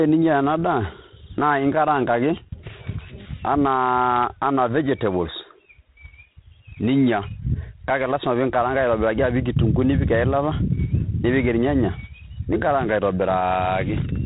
eninyaa ena ndaa naa inkaranga ake anaa vegetables ninyaa kaake lazima pee inkaranga aitobiraki , apik kitunguu, nimpik eilata, nimpik ilnyanya , ninkaranga aitobiraki.